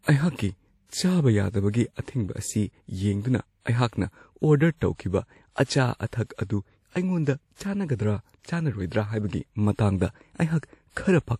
ꯑꯩꯍꯥꯛꯀꯤ ꯆꯥꯕ-ꯌꯥꯗꯕꯒꯤ ꯑꯊꯤꯡꯕ ꯑꯁꯤ ꯌꯦꯡꯗꯨꯅ ꯑꯩꯍꯥꯛꯅ ꯑꯣꯔꯗꯔ ꯇꯧꯈꯤꯕ ꯑꯆꯥ-ꯑꯊꯛ ꯑꯗꯨ ꯑꯩꯉꯣꯟꯗ ꯆꯥꯟꯅꯒꯗ꯭ꯔꯥ ꯆꯥꯟꯅꯔꯣꯏꯗ꯭ꯔꯥ ꯍꯥꯏꯕꯒꯤ ꯃꯇꯥꯡꯗ ꯑꯩꯍꯥꯛ ꯈꯔ